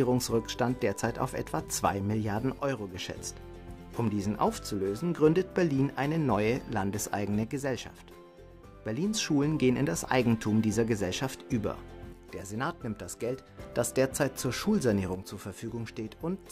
Sanierungsrückstand derzeit auf etwa 2 Milliarden Euro geschätzt. Um diesen aufzulösen, gründet Berlin eine neue landeseigene Gesellschaft. Berlins Schulen gehen in das Eigentum dieser Gesellschaft über. Der Senat nimmt das Geld, das derzeit zur Schulsanierung zur Verfügung steht, und